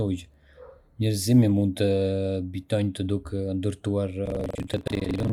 ujë, njerëzimi mund të mbijetonte duke ndërtuar qytete